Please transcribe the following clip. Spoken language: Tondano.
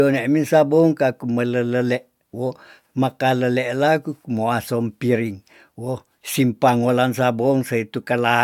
Edone mi sabong kaku melelele woh maka lelela kukumoa sompiring woh simpangolan sabong seitu kala